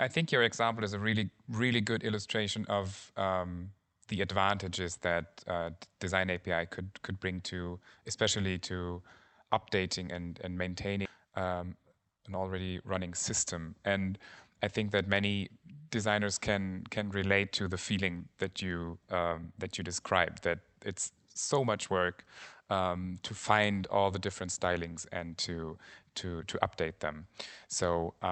I, I, think your example is a really really good illustration of um, the advantages that uh, Design API could could bring to, especially to updating and and maintaining um, an already running system. And I think that many designers can can relate to the feeling that you um, that you described. That it's so much work um, to find all the different stylings and to to to update them. So